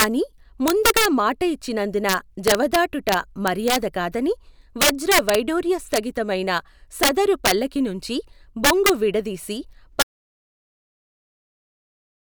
కాని ముందుగా మాట ఇచ్చినందున జవదాటుట మర్యాద కాదని వజ్ర వైఢూర్య స్థగిత మైన సదరు పల్లకీ నుంచి బొంగు విడదీసి వచ్చింది.